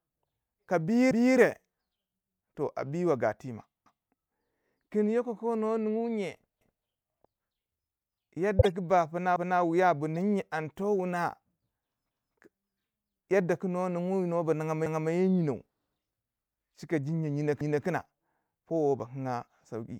ka bire to a biwa ga ti ma kin yokoko no ningo nye yadaku da pina wiya andi to wuna yadaku nuwa niganmiyo nyenou chika jinya yino kina powo ba kina sauki